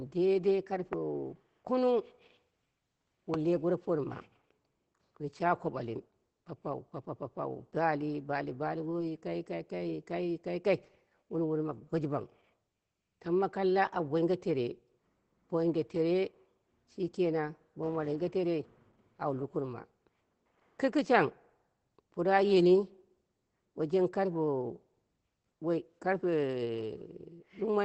deidei karpe kunug wun loi goro porma gɨn shagha ko ɓwalin papu papa papau bali bali bali woi kai kakaki kai kai kai wun worma guji bang. Tamma kaka au bo yinge tere bou yinge tere shikenang bou malowu yinge terei shikenang bou malowu yinge terei au lukurma, kɨkɨshang pori a yeni wanje karpe woi karpee ɗumoi